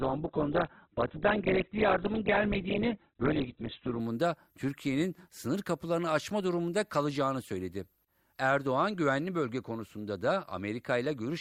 Erdoğan bu konuda batıdan gerekli yardımın gelmediğini, böyle gitmesi durumunda Türkiye'nin sınır kapılarını açma durumunda kalacağını söyledi. Erdoğan güvenli bölge konusunda da Amerika ile görüş